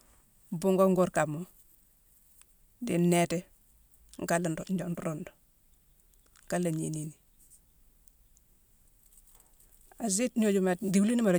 bhuughune nkur kama; ni nnééti, nka la nruu-njo-nruu rundu. Nka la ngnii niini. Azéye-gnojuma-dhuwiliinama la